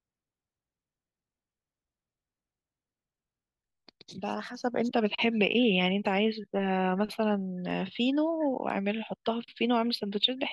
ده على حسب انت بتحب ايه يعني انت عايز آه، مثلا فينو واعمل حطها في فينو واعمل سندوتشات بحيث